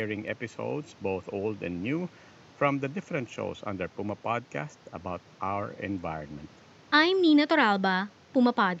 sharing episodes, both old and new, from the different shows under Puma Podcast about our environment. I'm Nina Toralba, Puma